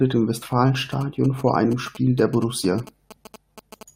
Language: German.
im Westfalenstadion vor einem Spiel der Borussia.